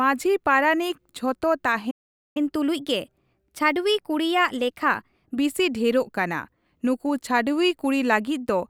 ᱢᱟᱹᱡᱷᱤ ᱯᱟᱨᱟᱱᱤᱠ ᱡᱷᱚᱛᱚ ᱛᱟᱦᱮᱱ ᱛᱩᱞᱩᱡ ᱜᱮ ᱪᱷᱟᱹᱰᱣᱤ ᱠᱩᱲᱤᱭᱟᱜ ᱞᱮᱠᱷᱟ ᱵᱤᱥᱤ ᱰᱷᱮᱨᱚᱜ ᱠᱟᱱᱟ ᱾ ᱱᱩᱠᱩ ᱪᱷᱟᱹᱰᱣᱤ ᱠᱩᱲᱤ ᱞᱟᱹᱜᱤᱫ ᱫᱚ